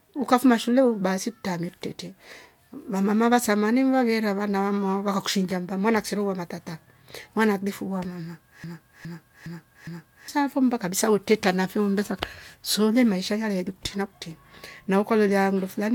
ukafuma shule basi kutame kutete vwamama vasamane mnwavavera vwana mwa wakakushinda ndamana akuserua matata. mwana akdelifu vwa mama saa fo mbo kabisa uteta navo undesa sule maisha yaya edu kutinakti na ukololia ndo fulani